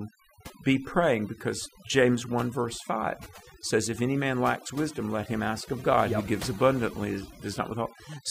be praying because James 1 verse 5 says, If any man lacks wisdom, let him ask of God, yep. who gives abundantly, does not withhold. So